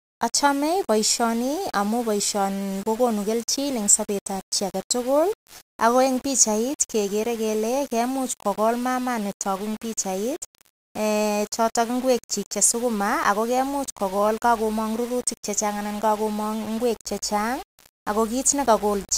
Achame boishoni amu boishoni kokonu keljin eng sobet ab chi agetugul ako eng pikchait kegere kele kemuche kokol mamas nitoku eng pikchait choto ngwek chi che sukuma akemuch kokol kakomong' rurutik chechang' anan kakomong' ngwek chechang' ako kit nekakolchi